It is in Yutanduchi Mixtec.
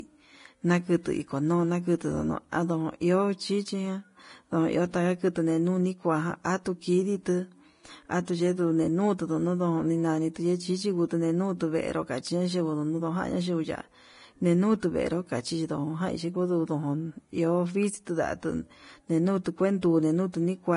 nakutu ikonón nakutu iha chichi ndo iho katuu ninuni kua, atuu kidii tuu tuyetu ninutu yuno'o ndon ndinani ye'e tichi uu tuu ninutu venru ka'a chen kudunaña yee ya'a nenutu venró kachí ndonjan chikondu iho vixtu ndatuu ndendutu nikude nendutu nii